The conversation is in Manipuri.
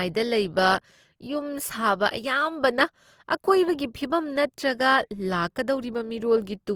ꯂꯩꯕ ꯌꯨꯝ ꯁꯥꯕ ꯑꯌꯥꯝꯕꯅ ꯑꯀꯣꯏꯕꯒꯤ ꯐꯤꯚꯝ ꯅꯠꯇ꯭ꯔꯒ ꯂꯥꯛꯀꯗꯧꯔꯤꯕ ꯃꯤꯔꯣꯜꯒꯤ